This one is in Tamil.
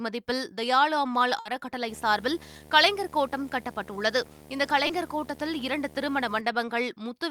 மதிப்பில் தயாளு அம்மாள் அறக்கட்டளை சார்பில் கலைஞர் கோட்டம் கட்டப்பட்டுள்ளது இந்த கலைஞர் கோட்டத்தில் இரண்டு திருமண மண்டபங்கள்